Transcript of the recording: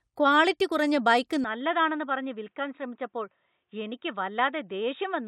quality കുറഞ്ഞ bike നല്ലതാണെന്നു പറഞ്ഞ് വിൽക്കാൻ ശ്രമിച്ചപ്പോൾ എനിക്ക് വല്ലാതെ ദേഷ്യം വന്നു